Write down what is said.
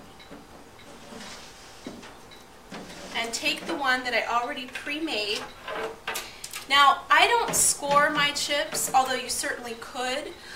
And take the one that I already pre-made. Now, I don't score my chips, although you certainly could.